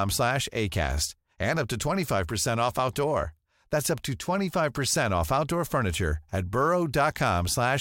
of out per